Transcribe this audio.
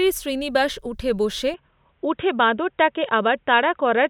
শ্রীনিবাস উঠে বসে, উঠে বাঁদরটাকে আবার তাড়া করার